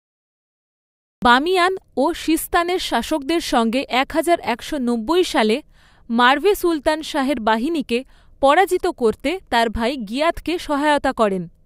বামিয়ান ও সিস্তানের শাসকদের সঙ্গে একহাজার একশো নব্বই সালে মার্ভে সুলতান শাহের বাহিনীকে পরাজিত করতে তার ভাই গিয়াথকে সহায়তা করেন।